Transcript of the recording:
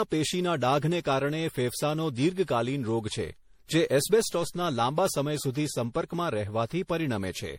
પેશીના ડાઘને કારણે ફેફસાનો દીર્ઘકાલીન રોગ છે, જે એસ્બેસ્ટોસના લાંબા સમય સુધી સંપર્કમાં રહેવાથી પરિણમે છે.